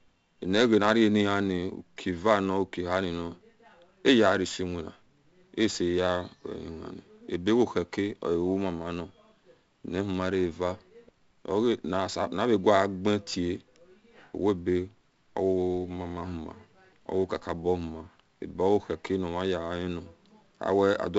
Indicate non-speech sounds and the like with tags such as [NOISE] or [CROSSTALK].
enivanaraniyeni uke eva ni uke ihe ni ayiarashwina eseyiwewina [HESITATION] ebewohuka oawomamano nauhoma reava oanasabo nvoagen tia owiebe owomama wohuma owaki ka obohuma ebehuwoheka omahiyanina awe